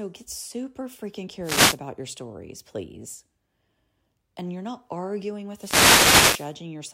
get super freaking curious about your stories, please. And you're not arguing with a story or judging yourself